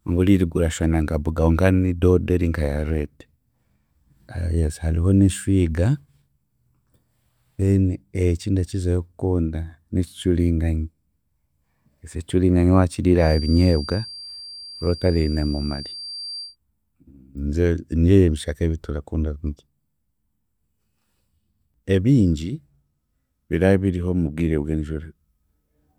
omuriri gurashwana nka buga konka ni doodo eri nka ya red, yes hariho n'eshwiga then ekindakizayo kukunda n'ekicuringanyi ekicuringanyi waakiriira aha binyeebwa ora otarenda ngu omare nize nibyebo ebishaka ebiturakunda kurya. Ebingi, biraabiriho mu bwire bw'enjura